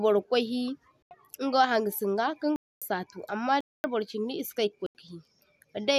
waibur ga kwai’hi inga haŋgasin ga kinga satu amma albur chindi e’sikai kwaika’hi kadday